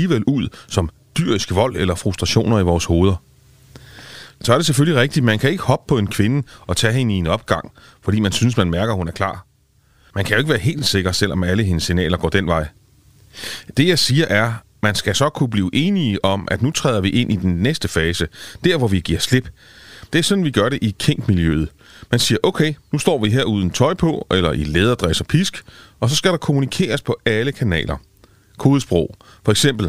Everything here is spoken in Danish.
alligevel ud som dyrisk vold eller frustrationer i vores hoveder. Så er det selvfølgelig rigtigt, man kan ikke hoppe på en kvinde og tage hende i en opgang, fordi man synes, man mærker, at hun er klar. Man kan jo ikke være helt sikker, selvom alle hendes signaler går den vej. Det jeg siger er, man skal så kunne blive enige om, at nu træder vi ind i den næste fase, der hvor vi giver slip. Det er sådan, vi gør det i kinkmiljøet. Man siger, okay, nu står vi her uden tøj på, eller i læderdress og pisk, og så skal der kommunikeres på alle kanaler. Kodesprog. For eksempel,